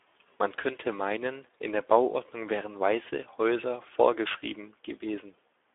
Man könnte meinen in der Bauordnung wären weiße Häuser vorgeschrieben gewesen.